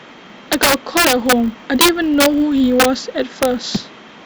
I got A call at home I didn't even know who he was at first